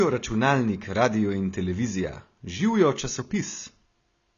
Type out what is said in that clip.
računalnik, radio in televizija, živijo, časopis!